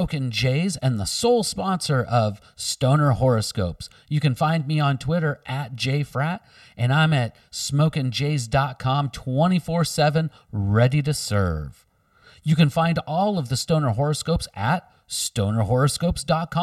Jays and the sole sponsor of Stoner Horoscopes. You can find me on Twitter at jfrat, and I'm at smokinjays.com 24 7, ready to serve. You can find all of the Stoner horoscopes at stonerhoroscopes.com.